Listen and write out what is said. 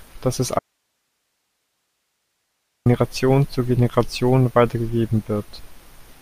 dass es eine Generation zu Generation weitergegeben wird.